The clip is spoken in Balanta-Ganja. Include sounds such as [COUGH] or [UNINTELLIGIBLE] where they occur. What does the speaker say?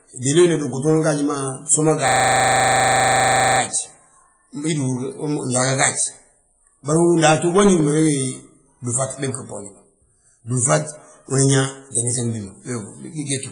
Diliin we du gutun gaaji ma bsu ma gaaji, mbi du njaaga gaaj. Bari wo daatu [UNINTELLIGIBLE] blúfat bee bgi bboonji ma. Blúfat unan yaa tengesen bi ma wi gi gyete